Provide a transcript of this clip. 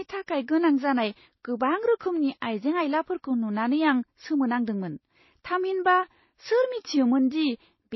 थाखाय गोनां जानाय गोबां रोखोमनि आइजें आइलाफोरखौ नुनानै आं सोमोनांदोंमोन। थामहिनबा, सोर मिथियोमोन दि